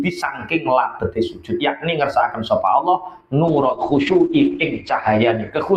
saking labete sujud yakni ngersakaken sapa Allah nurul khusyu'i ing cahayane